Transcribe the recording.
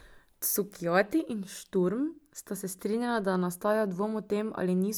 Cukjati in Šturm sta se strinjala, da nastaja dvom o tem, ali